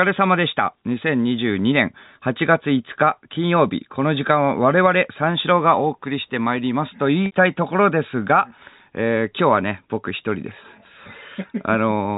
れ様でした。2022年8月5日金曜日、この時間は我々三四郎がお送りしてまいりますと言たいところですが、えー、今日はね、僕一人です。あの